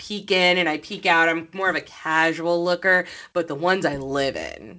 peek in and I peek out. I'm more of a casual looker, but the ones I live in,